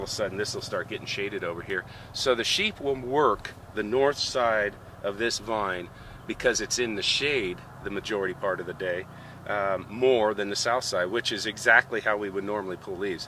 of a sudden this will start getting shaded over here. So the sheep will work the north side of this vine because it's in the shade the majority part of the day um, more than the south side, which is exactly how we would normally pull leaves.